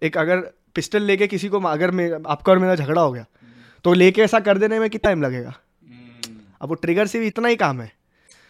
एक अगर पिस्टल लेके किसी को अगर आपका और मेरा झगड़ा हो गया तो लेके ऐसा कर देने में टाइम लगेगा हम्म। अब वो ट्रिगर से भी इतना ही काम है